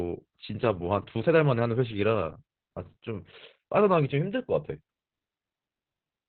진짜 뭐 한 두세 달 만에 하는 회식이라 아, 좀 빠져나가기 좀 힘들 것 같아.